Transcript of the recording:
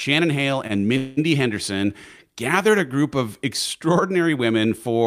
Shannon Hale and Mindy Henderson, gathered a group of extraordinary women for